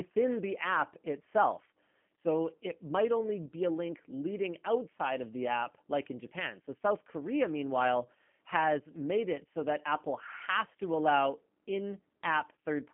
within the app itself. So it might only be a link leading outside of the app, like in Japan. So South Korea, meanwhile, has made it so that Apple has to allow in app third